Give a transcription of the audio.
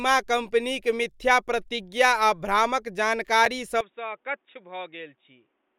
कंपनीक मिथ्या प्रतिज्ञा आ भ्रामक जानकारी सभसँ अकच्छ भऽ गेल छी।